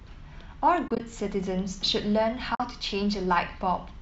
all good citizens should learn how to change light bulb